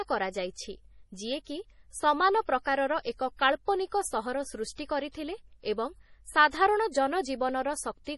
କରାଯାଇଛି, ଯିଏକି ସମାନ ପ୍ରକାରର ଏକ କାଳ୍ପନିକ ସହର ସୃଷ୍ଟି କରିଥିଲେ ଏବଂ ସାଧାରଣ ଜନଜୀବନର ଶକ୍ତିକୁ